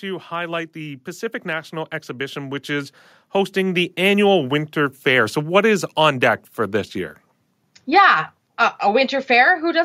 to highlight the Pacific National Exhibition, which is hosting the annual winter fair. So what is on deck for this year? Yeah, a winter fair who